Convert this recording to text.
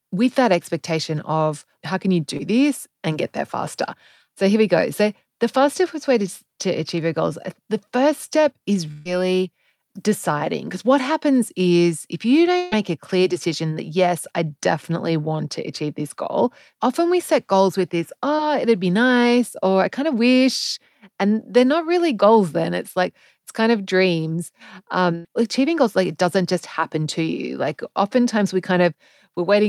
with that expectation of how can you do this and get there faster. So here we go. So the fastest way to, to achieve your goals, the first step is really deciding. Because what happens is if you don't make a clear decision that, yes, I definitely want to achieve this goal, often we set goals with this, oh, it'd be nice, or I kind of wish. And they're not really goals then. It's like, it's kind of dreams. Um, achieving goals, like it doesn't just happen to you. Like oftentimes we kind of, we're waiting